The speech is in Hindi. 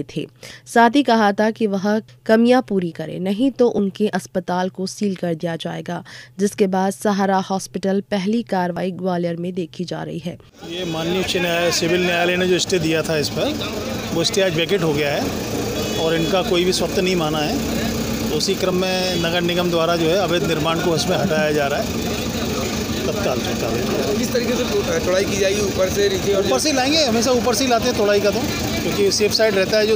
थे साथ ही कहा था कि वह कमियां पूरी करे नहीं तो उनके अस्पताल को सील कर दिया जाएगा जिसके बाद सहारा हॉस्पिटल पहली कार्रवाई ग्वालियर में देखी जा रही है ये माननीय उच्च न्यायालय सिविल न्यायालय ने जो स्टे दिया था इस पर वो स्टे आज वैकेट हो गया है और इनका कोई भी स्वप्न नहीं माना है तो उसी क्रम में नगर निगम द्वारा जो है अवैध निर्माण को उसमें हटाया जा रहा है तत्काल तत्काल किस तरीके से तोड़ाई की जाएगी ऊपर से नीचे ऊपर से लाएंगे हमेशा ऊपर से ही लाते हैं तोड़ाई का तो क्योंकि सेफ साइड रहता है जो